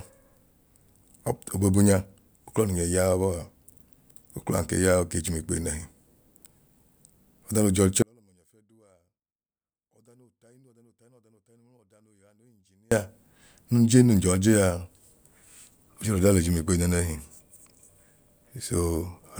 up oboobu nyaa uklọ nun ge yaa yọbọa, uklọ a nkei yaa oke jum ikpeyi nẹhi. ọdan noo jọn chẹ nun jen nun jọọ jee a ochẹ l'odee a le jumikpeyi nẹẹnẹhi soo